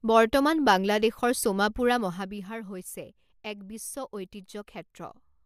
বৰ্তমান বাংলাদেশৰ সোমাপুৰা মহাবিহাৰ হৈছে এক বিশ্ব ঐতিহ্যক্ষেত্ৰ।